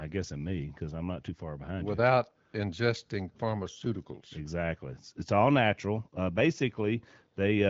I guess, and me, because I'm not too far behind Without you. ingesting pharmaceuticals. Exactly. It's, it's all natural. Uh, basically, they,